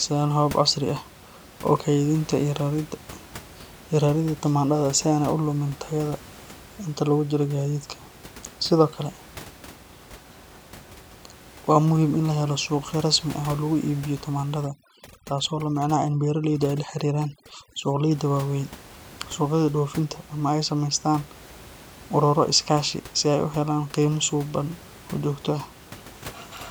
adeegsadaan habab casri ah oo kaydinta iyo rarida tamandhada si aanay u lumin tayada inta lagu jiro gaadiidka. Sidoo kale, waa muhiim in la helo suuqyo rasmi ah oo lagu iibiyo tamandhada, taas oo la micno ah in beraleydu ay la xiriiraan suuqleyda waaweyn, suuqyada dhoofinta ama ay sameystaan ururo iskaashi si ay u helaan qiimo suuban oo joogto ah.